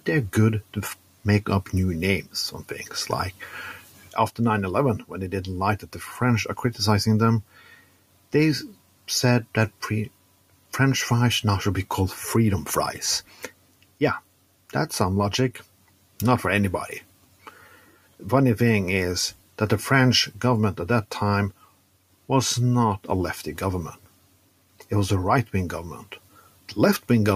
they're good to make up new names on things. Like after 9 11, when they didn't like that the French are criticizing them, they said that French fries now should be called freedom fries. Yeah, that's some logic. Not for anybody. Funny thing is that the French government at that time was not a lefty government. It was a right wing government. The left wing